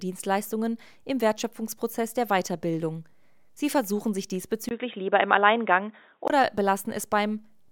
Dienstleistungen im Wertschöpfungsprozess der Weiterbildung. Sie versuchen sich diesbezüglich lieber im Alleingang oder belassen es beim